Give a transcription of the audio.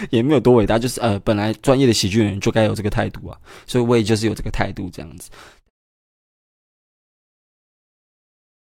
也没有多伟大，就是呃，本来专业的喜剧人就该有这个态度啊，所以我也就是有这个态度这样子。但是，嗯，这一次我真的是有点夸下海